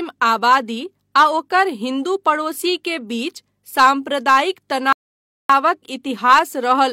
आबादी आ ओकर हिंदू पड़ोसी के बीच साम्प्रदायिक तनावक इतिहास रहल